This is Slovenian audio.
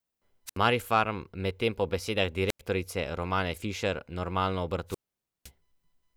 Marifarm medtem po besedah direktorice Romane Fišer normalno obratuje